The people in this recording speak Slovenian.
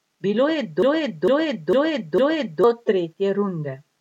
Bilo je do tretje runde.